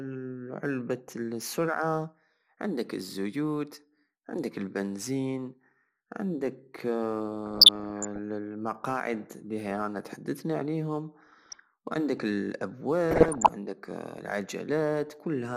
العلبة السرعة عندك الزيوت عندك البنزين عندك ال- ال- المقاعد الي رانا تحدثنا عليهم عندك الأبواب عندك العجلات كلهاو